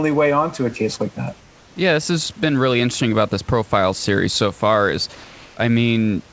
way onto a case like that. Yeah, this has been really interesting about this profile series so far. Is, I mean,